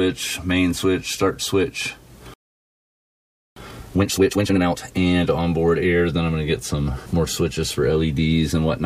switch, main switch, start switch, winch switch, winch in and out, and onboard air. Then I'm gonna get some more switches for LEDs and